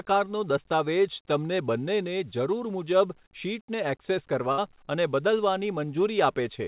પ્રકારનો દસ્તાવેજ તમને બંનેને જરૂર મુજબ શીટને ઍક્સેસ કરવા અને બદલવાની મંજૂરી આપે છે.